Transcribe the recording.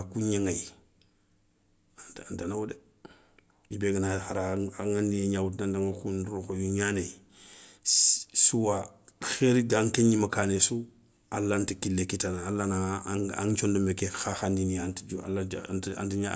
kou gnaŋéyi anta nowo dé i bé gana hara a ŋaniyé gna woutou nantaŋa kou rokhoyou gnanéyi, souwa khéri ga nké gnimé kané sou, alanta kilé kitana alana an thiondomé ké khakhandiniya anti anti gna